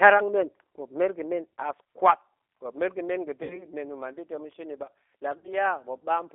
tarang men muop, muop mer ga̱ men aas kwat, muop mer ga̱men ga̱pe men ma̱man bi ɗe men ta̱ ma̱shin yi ba, la ya muop baam